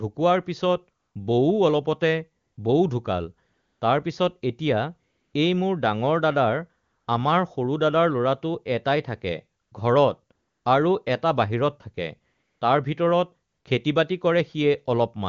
ঢুকোৱাৰ পিছত বৌও অলপতে বৌও ঢুকাল, তাৰ পিছত এতিয়া এই মোৰ ডাঙৰ দাদাৰ আমাৰ সৰু দাদাৰ ল'ৰাটো এটাই থাকে, ঘৰত আৰু এটা বাহিৰত থাকে, তাৰ ভিতৰত খেতি-বাতি কৰে সিয়ে অলপমান